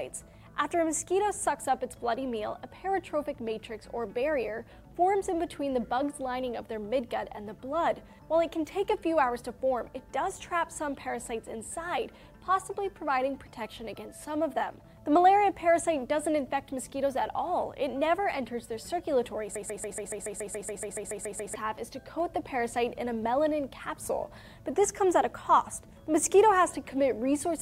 After a mosquito sucks up its bloody meal, a peritrophic matrix or barrier forms in between the bug's lining of their midgut and the blood. While it can take a few hours to form, it does trap some parasites inside, possibly providing protection against some of them. The malaria parasite doesn't infect mosquitoes at all. It never enters their circulatory have is to coat the parasite in a melanin capsule, but this comes at a cost. The mosquito has to commit resources